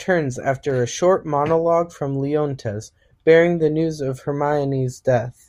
returns after a short monologue from Leontes, bearing the news of Hermione's death.